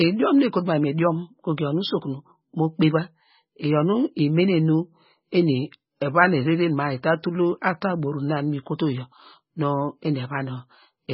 Idiom nu okotu mamu idiom onu usokun mo kpeva iyor nu emenem nu eni eva nu erere ma a eta tul nu atar aboru na nu mi kotowy yor nu eni